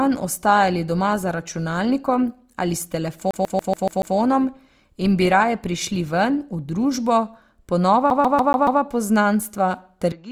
ostajali doma za računalnikom ali s telefonom in bi raje prišli ven, v družbo, po nova poznanstva ter gibanje za boljše zdravje.